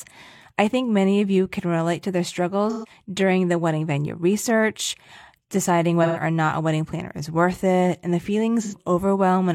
I think many of you can relate to their struggles during the wedding venue research, deciding whether or not a wedding planner is worth it, and the feelings of overwhelm when